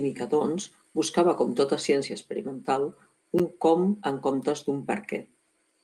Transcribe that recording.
química doncs, buscava com tota ciència experimental, un com en comptes d'un per què.